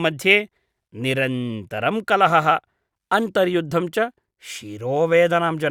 मध्ये निरन्तरं कलहः, अन्तर्युद्धं च शिरोवेदनां